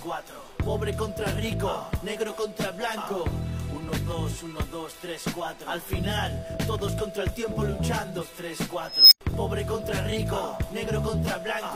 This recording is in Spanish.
4 Pobre contra rico, ah. negro contra blanco 1, 2, 1, 2, 3, 4 Al final, todos contra el tiempo luchando, 3, 4 Pobre contra rico, ah. negro contra blanco